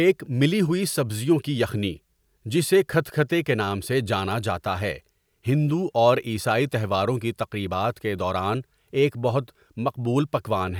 ایک مِلی ہوئی سبزیوں کی یخنی، جسے کھتکھتے کے نام سے جانا جاتا ہے، ہندو اور عیسائی تہواروں کی تقریبات کے دوران ایک بہت مقبول پکوان